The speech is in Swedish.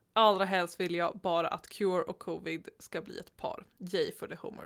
allra helst vill jag bara att Cure och covid ska bli ett par. J för the